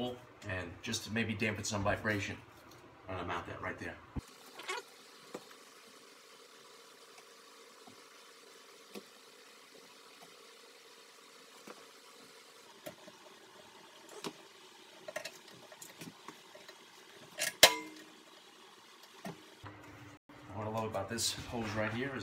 wall, and just to maybe dampen some vibration. I'm gonna mount that right there. What I love about this hose right here is